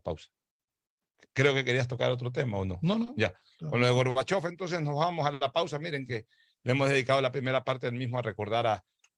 pausa? Creo que querías tocar otro tema, ¿o no? No, no. Ya. Con lo de Gorbachev, entonces nos vamos a la pausa. Miren que le hemos dedicado la primera parte del mismo a recordar a,